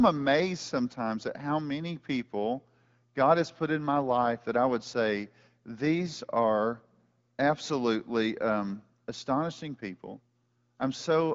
amazed sometimes at how many people God has put in my life that I would say these are absolutely um, astonishing people. I'm so